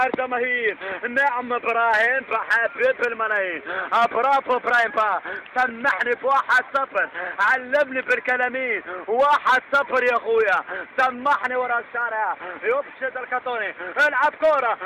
جماهير نعم ام ابراهيم بحبيب الملايين برافو ابراهيم با سمحني بواحد صفر علمني بالكلامين واحد صفر يا اخويا سمحني ورا الشارع يبشد الكاتوني العب كوره